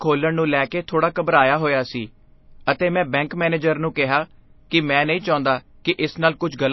ਖੋਲ੍ਹਣ ਨੂੰ ਲੈ ਕੇ ਥੋੜਾ ਘਬਰਾਇਆ ਹੋਇਆ ਸੀ ਅਤੇ ਮੈਂ ਬੈਂਕ ਮੈਨੇਜਰ ਨੂੰ ਕਿਹਾ ਕਿ ਮੈਂ ਨਹੀਂ ਚਾਹੁੰਦਾ ਕਿ ਇਸ ਨਾਲ ਕੁਝ